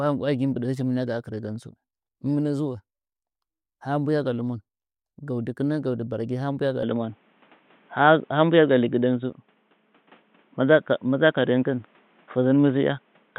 uya gi mbtɗa hch mɨnɨa gaa akɨrɨgɚn uya gi mbɨɗa hɨch mɨnɨa gaa akɨrɚgɚn tsu ha mbliya ga lɨmon gɚu dɨkɨnɚ gɚu dɨbargi ha mbu’yaga lɨmon ha mbuyaga ligɨɗɚn madza ka madza ka renkɨn fɚzɚn mɨ zɨya ka